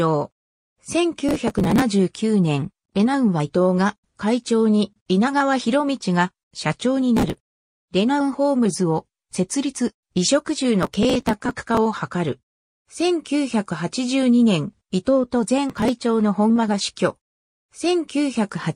場。1979年、レナウンは伊藤が会長に稲川博道が社長になる。レナウンホームズを設立、衣食住の経営多角化を図る。1982年、伊藤と前会長の本間が死去。1988